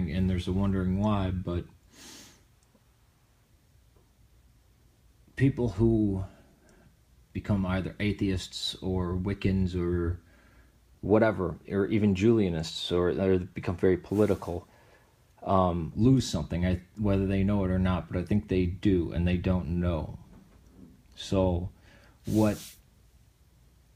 and there's a wondering why, but people who become either atheists or Wiccans or whatever, or even Julianists, or, or become very political, um, lose something, I, whether they know it or not, but I think they do, and they don't know. So what